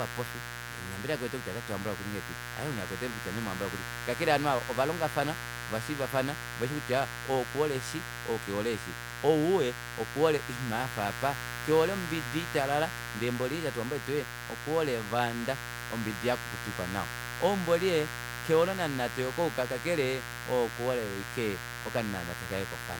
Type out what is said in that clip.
ovapofi unya mbela kewete kutya tate wambulavo okuli ngahelipi aaye winya mbela kewete kutya meme wambulavo okuli ngahelipi kakele ovanhu ava ovalongafana ovashiivafana oveshi kutya ou okuhole eshi ou kehole eshi ou okuhole oinima yafa aapa kehole ombidi italala ndeemboli tate wambuletu okuhole evanda ombidi yakukutikwa nawa oumboli kehole onamunate yo coce kakele ou okuhole ashike okanamunate ko fanta.